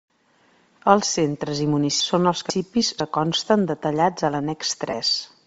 Els centres i municipis són els que consten detallats a l'annex tres.